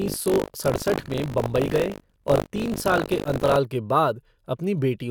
सौ सड़सठ में बम्बई गए और तीन साल के अंतराल के बाद अपनी बेटियों